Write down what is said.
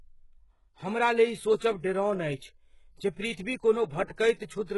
हमरा लेल ई सोचब डेराओन अछि जे पृथ्वी कोनो भटकैत